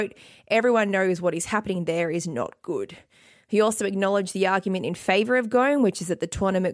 everyone knows what is happening there is not good. He also acknowledged the argument in favour of going, which is that the tournament